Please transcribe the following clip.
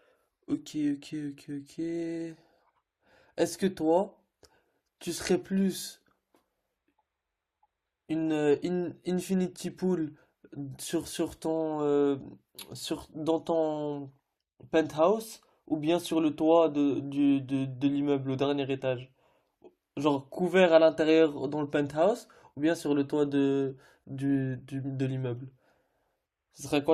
ok, ok, ok, ok. Est-ce que toi, tu serais plus une euh, in- Infinity Pool sur, sur ton, euh, sur, dans ton penthouse ou bien sur le toit de, du, de, de l'immeuble au dernier étage? Genre couvert à l'intérieur dans le penthouse ou bien sur le toit de, du, du- de l'immeuble? Ce serait quoi